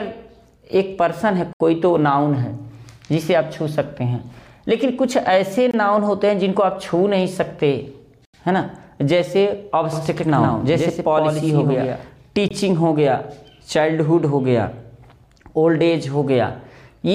एक पर्सन है कोई तो नाउन है जिसे आप छू सकते हैं लेकिन कुछ ऐसे नाउन होते हैं जिनको आप छू नहीं सकते है ना जैसे ऑब्स्टिक नाउन जैसे पॉलिसी हो गया टीचिंग हो गया चाइल्डहुड हो गया ओल्ड एज हो गया ये